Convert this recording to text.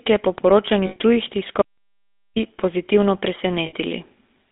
po poročanju tujih tiskovnih pozitivno presenetili.